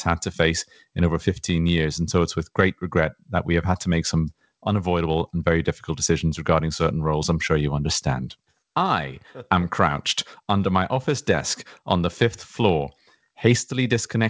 had to face in over 15 years. And so it's with great regret that we have had to make some unavoidable and very difficult decisions regarding certain roles, I'm sure you understand. I am crouched under my office desk on the fifth floor, hastily disconnecting